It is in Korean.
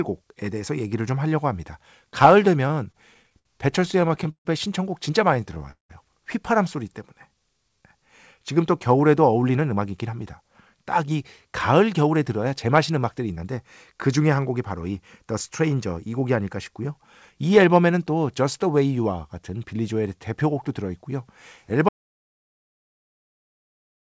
타이틀곡에 대해서 얘기를 좀 하려고 합니다. 가을 되면 배철수 음악 캠프의 신청곡 진짜 많이 들어와요. 휘파람 소리 때문에. 지금 또 겨울에도 어울리는 음악이긴 합니다. 딱 이 가을 겨울에 들어야 제맛인 음악들이 있는데 그 중에 한 곡이 바로 이 The Stranger 이 곡이 아닐까 싶고요. 이 앨범에는 또 Just the Way You Are 같은 빌리 조엘의 대표곡도 들어 있고요. 앨범